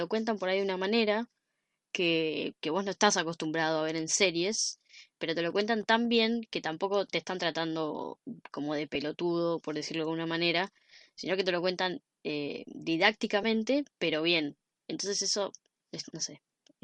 lo cuentan por ahí de una manera que, que vos no estás acostumbrado a ver en series, pero te lo cuentan tan bien que tampoco te están tratando como de pelotudo, por decirlo de alguna manera, sino que te lo cuentan eh, didácticamente, pero bien. Entonces eso, no sé,